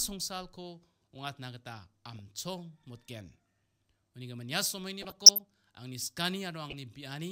송살코 옹앗 나가타 암총 못겐 우니가 만야 소모이니 받고 앙니 스카니 아로 앙니 비아니